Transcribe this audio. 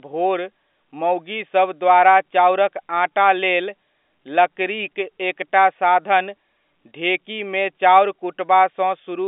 भोर मौगीसभ द्वारा चाउरक आटा लेल लकड़ीक एकटा साधन, ढेकीमे चाउर कुटबासँ सुरुह